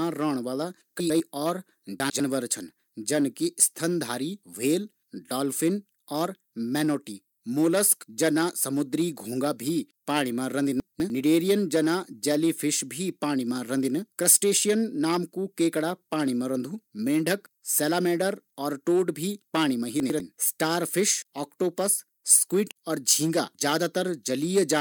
कई और जानवर छन जन्न कि स्तनधारी ह्वेल डॉल्फिन और मेनोटी। मौलस्क जना समुद्री घोंगा भी पाणी मा रदिन, निडेरियन जना जीव भी पाणी मा रदिन करस्टेशीयन नाम कु केकड़ा भी पाणी मा रंन्दु, मेढक सेलमेडर भी पाणी मा रदिन।